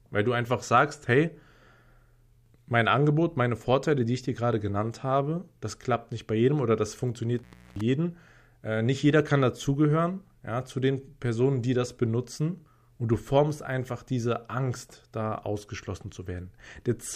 Weil du einfach sagst, hey, mein Angebot, meine Vorteile, die ich dir gerade genannt habe, das klappt nicht bei jedem oder das funktioniert jeden. Äh, nicht jeder kann dazugehören, ja, zu den Personen, die das benutzen. Und du formst einfach diese Angst, da ausgeschlossen zu werden. Der